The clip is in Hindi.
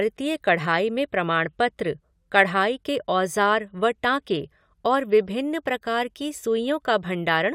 भारतीय कढ़ाई में प्रमाण पत्र, कढ़ाई के औजार व टाँके और विभिन्न प्रकार की सुईयोँ का भंडारण